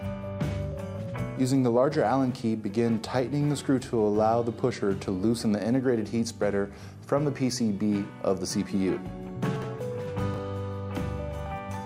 Using the larger Allen key, begin tightening the screw to allow the pusher to loosen the integrated heat spreader from the PCB of the CPU.